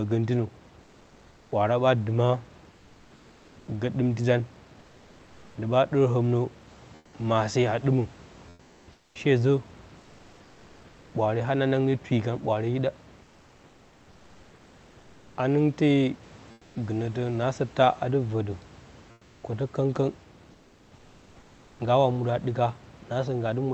ɓagəntɨnə ɓwaara ɓa dɨma, gə ɗɨmtɨd an, ndi ɓa ɗər həmnə maase a ɗɨmə sheza ɓwaare hananang nee tuuwi kan ɓwaaredɨ ha-nɨngte gɨnətə naasə taa ada vərdə kwətə kəng kəng, nggawa muuɗə a ɗɨka naasə ngga adɨ muɗə